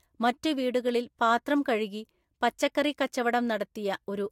മറ്റു വീടുകളില്‍ പാത്രം കഴുകി, പച്ചക്കറി കച്ചവടം നടത്തിയ ഒരു